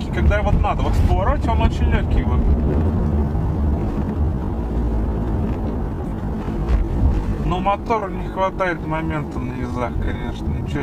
когда его надо. Вот в повороте он очень легкий. Вот. Но мотору не хватает момента на низах, конечно. Ничего